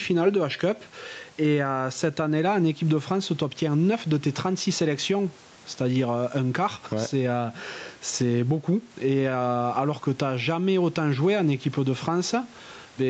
de H-Cup. Et euh, cette année-là, en équipe de France, tu obtiens 9 de tes 36 sélections c'est-à-dire euh, un quart, c'est beaucoup. Et alors que tu n'as jamais autant joué en équipe de France,